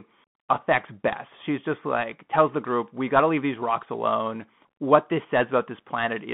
affects best. She's just like, tells the group, we got to leave these rocks alone. What this says about this planet